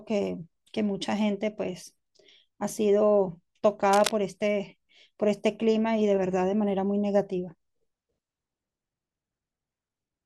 que, que mucha gente pues ha sido tocada por este, por este clima y de verdad de manera muy negativa.